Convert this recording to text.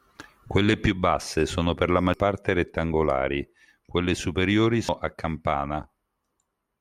Quelle più basse sono per la maggior parte rettangolari, quelle superiori sono "a campana".